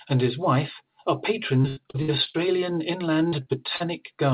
and his wife are patrons of the Australian Inland Botanic